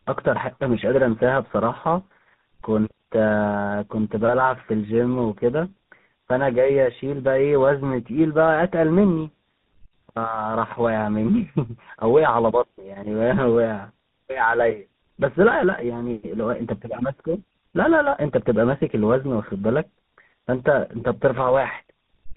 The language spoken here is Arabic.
اكتر حاجه مش قادر انساها بصراحه كنت آه، كنت بلعب في الجيم وكده فانا جاي اشيل بقى ايه وزن تقيل بقى اتقل مني فراح واقع مني او وقع على بطني يعني وقع وقع عليا بس لا لا يعني لو انت بتبقى ماسكه لا لا لا انت بتبقى ماسك الوزن واخد بالك فانت انت بترفع واحد